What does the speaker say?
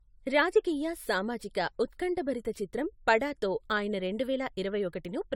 రాజకీయ సామాజిక ఉత్కంఠభరిత చిత్రం పడాతో ఆయన రెండువేల ఇరవై ఒకటిను